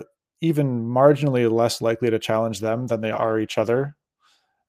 even marginally less likely to challenge them than they are each other,